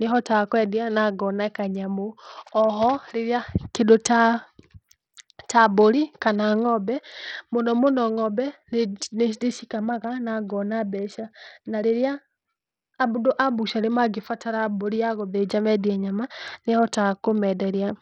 nĩhotaga kwendia na ngona kanyamũ, oho rĩrĩa kindũ ta mbũri, kana ngombe, mũno mũno ngombe nĩ nĩ ndĩcikamaga na ngona mbeca. Na rĩrĩa andũ a mbucarĩ mangĩbatara mbũrĩ ya gũthĩnja mendie nyama, nĩhotaga kũmenderia